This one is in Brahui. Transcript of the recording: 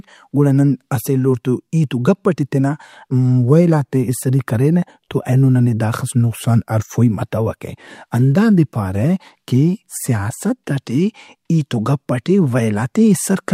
تو نن اسہ ایلوڑتو ہیت گپ ئٹے تینا ویلات ئے ایسری کرینہ، تو اینو ننے داخس نسخان ارفوئی متوکہ۔ ہنداد ئے پارہ کہ سیاست ئٹے، ہیت و گپ ئٹے ویلات ئے ایسر